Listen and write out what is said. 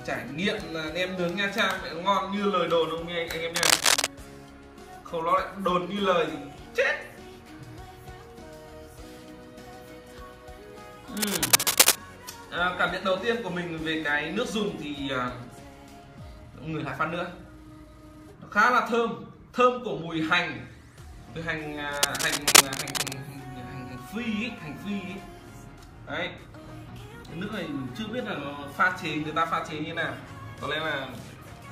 trải nghiệm là anh em nướng Nha Trang lại ngon như lời đồn không nghe anh em nha không nó lại đồn như lời thì chết uhm. à, cảm nhận đầu tiên của mình về cái nước dùng thì à, người lại phát nữa nó khá là thơm thơm của mùi hành từ hành, à, hành hành hành hành hành phi ấy, hành phi ấy. đấy cái nước này mình chưa biết là nó pha chế người ta pha chế như nào có lẽ là